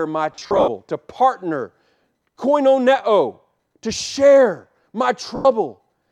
my trouble, to partner, koinoneo, to share my trouble.